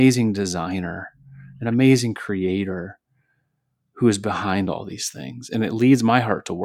amazing designer an amazing creator who is behind all these things and it leads my heart to